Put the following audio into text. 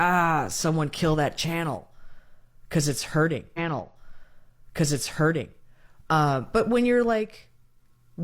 ah, someone kill that channel because it's hurting. Uh, but when you're like